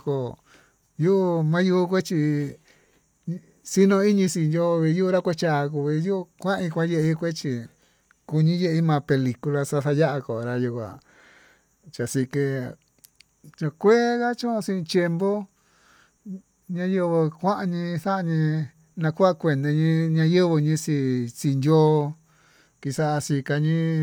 yuu mayo'o kuachí xiña'a iñii xiyó iyonra kuacha chinyo'o kuán injuaye kuachí kuni yee na pelicula xa'a xa ya'a konrá yuu nguá chaxike xhikuela chón xii tiempo, ñayengua kuani xanii nakua kuene yee nayenguó noyexi xii yo'o kixaxi ñañe'e